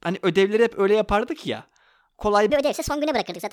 Hani ödevleri hep öyle yapardık ya. Kolay bir ödevse son güne bırakırdık zaten